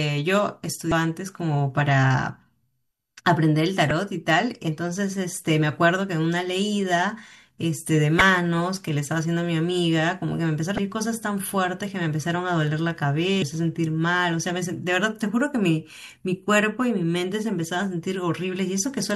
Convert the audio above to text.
eh, yo estudiaba antes como para aprender el tarot y tal. Entonces, este, me acuerdo que en una leída, este, de manos que le estaba haciendo a mi amiga, como que me empezaron salir cosas tan fuertes que me empezaron a doler la cabeza, empecé a sentir mal. O sea, me sen- de verdad, te juro que mi, mi cuerpo y mi mente se empezaban a sentir horribles. Y eso que